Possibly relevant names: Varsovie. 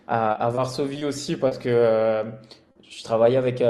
à, à Varsovie aussi parce que euh, je travaillais avec